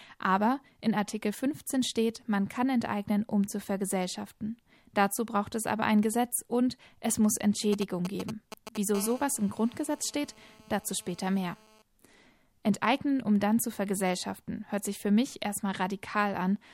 Aber in Artikel 15 steht, man kann enteignen, um zu vergesellschaften. Dazu braucht es aber ein Gesetz und es muss Entschädigung geben. Wieso sowas im Grundgesetz steht, dazu später mehr. Enteignen, um dann zu vergesellschaften, hört sich für mich erstmal radikal an